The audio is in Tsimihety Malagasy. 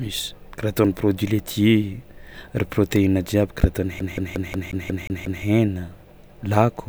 misy karaha toy ny produits laitiers, ry prôteina jiaby, karaha toy ny hena, lako.